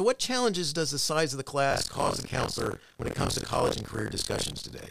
what challenges does the size of the class cause the counselor when it comes to college and career discussions today?